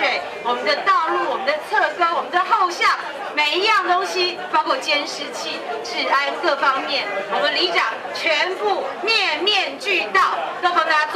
水、我们的道路、我们的侧沟、我们的后巷，每一样东西，包括监视器、治安各方面，我们里长全部面面俱到，都帮大家